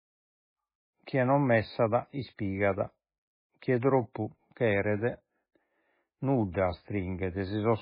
chie no messat ispigat, chie troppu cheret nudda astringhet, si sos